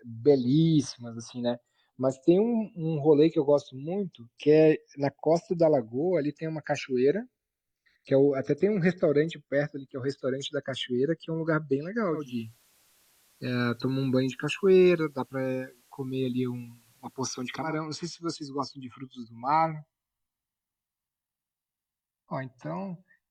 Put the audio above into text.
belíssimas, assim, né? Mas tem um, um rolê que eu gosto muito, que é na costa da Lagoa, ali tem uma cachoeira, que é o, até tem um restaurante perto ali, que é o restaurante da cachoeira, que é um lugar bem legal de ir. É, tomar um banho de cachoeira, dá para comer ali um- uma porção de camarão. Não sei se vocês gostam de frutos do mar, Ó, então,